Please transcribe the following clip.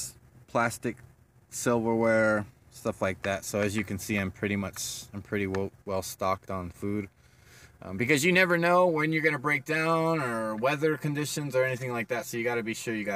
plastic silverware, stuff like that. So as you can see, I'm pretty much, I'm pretty well, well stocked on food um, because you never know when you're going to break down or weather conditions or anything like that. So you got to be sure you